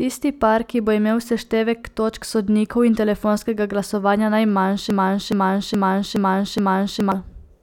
Tisti par, ki bo imel seštevek točk sodnikov in telefonskega glasovanja najmanjše,